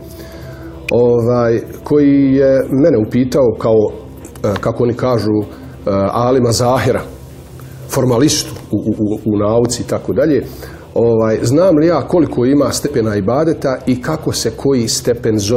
ovaj, koji je mene upitao kao, e, kako oni kažu, Alima Zahira, formalistu u, u nauci i tako dalje, ovaj, znam li ja koliko ima stepena ibadeta i kako se koji stepen zove.